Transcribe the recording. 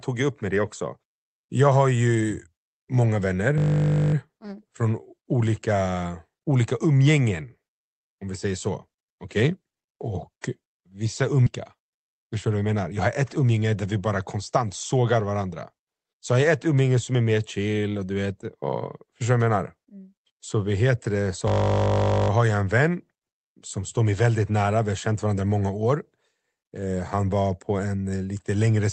tog jag upp med dig också. Jag har ju många vänner mm. från olika, olika umgängen, om vi säger så. Okej? Okay? Och vissa umgängen olika. Förstår du vad jag menar? Jag har ett umgänge där vi bara konstant sågar varandra. Så har jag ett umgänge som är mer chill och du vet, och, förstår du vad jag menar? Mm. Så, vi heter det, så har jag en vän som står mig väldigt nära. Vi har känt varandra i många år. Eh, han var på en eh, lite längre